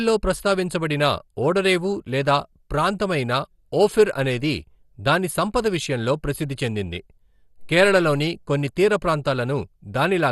ప్రస్తావించబడిన ఓడరేవు లేదా ప్రాంతం అయిన ఓఫిర్ అనేది దాని సంపద విషయంలో ప్రసిద్ధి చెందింది, కేరళలోని కొన్ని తీర ప్రాంతాలను దానిలాగా